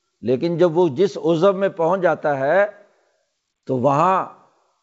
لیکن جب وہ جس عزب میں پہنچ جاتا ہے تو وہاں